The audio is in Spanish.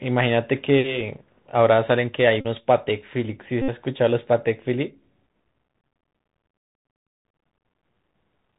imagínate que ahora salen que hay unos Patek Philippe, si se escuchado los Patek Philippe?